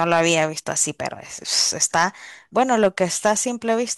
No lo había visto así, pero es- es- está, bueno, lo que está a simple vista